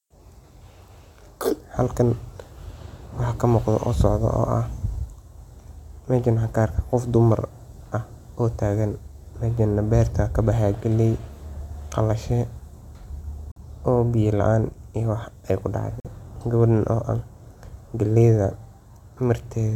halkan waxaa kamuqada oo socda mesha waxaa arkaa qof dumar oo tagan meshan waa beet galley gawadan